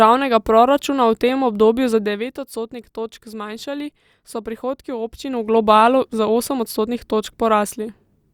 državnega proračuna v tem obdobju za devet odstotnih točk zmanjšali, so prihodki občin v globalu za osem odstotnih točk porasli.